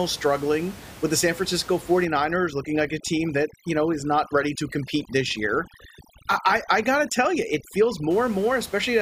struggling, with the San Francisco 49ers looking like a team that, you know, is not ready to compete this year. I, I, got to tell you, it feels more and more, especially